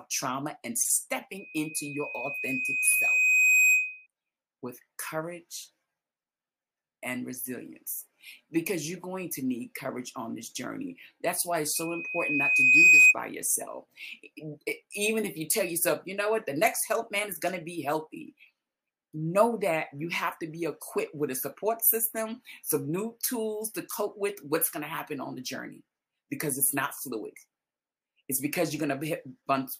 trauma and stepping into your authentic self with courage and resilience because you're going to need courage on this journey. That's why it's so important not to do this by yourself. Even if you tell yourself, you know what, the next health man is going to be healthy. Know that you have to be equipped with a support system, some new tools to cope with what's going to happen on the journey because it's not fluid. It's because you're going to hit bumps,